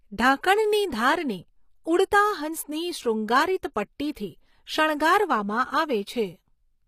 ઢાંકણની ધારને ઉડતા હંસની શૃંગારિત પટ્ટીથી શણગારવામાં આવે છે.